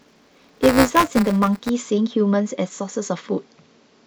it results in the monkeys seeing humans as sources of food